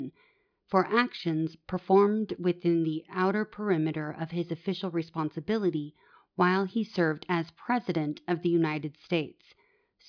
for actions performed within the outer perimeter of his official responsibility while he served as President of the United States